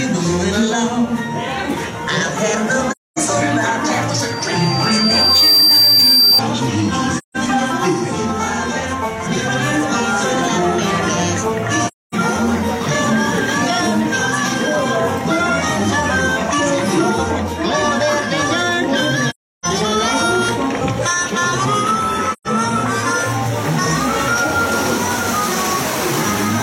feeling alone. I've had enough these sold out chapters of dreams, pictures about to